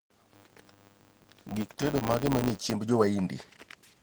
gik tedo mage manie chiembo jowaindi